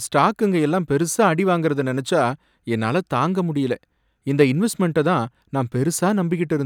ஸ்டாக்குங்க எல்லாம் பெருசா அடி வாங்கிடுச்சுங்கிறத நனச்சா என்னால தாங்க முடியல. இந்த இன்வெஸ்ட்மென்ட்ட தான் நான் பெருசா நம்பிக்கிட்டு